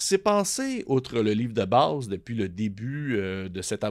qui s'est passé outre le livre de base depuis le début euh, de cette